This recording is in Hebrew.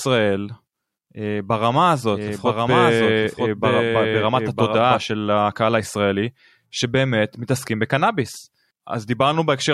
בישראל אה, ברמה הזאת, לפחות אה, ב, ברמת התודעה של הקהל הישראלי, שבאמת מתעסקים בקנאביס. אז דיברנו בהקשר